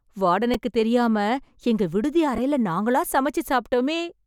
வார்டனுக்கு தெரியாம, எங்க விடுதி அறையில நாங்களா சமைச்சு சாப்ட்டோமே...